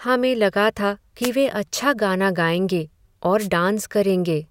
हमें लगा था कि वे अच्छा गाना गाएंगे और डांस करेंगे।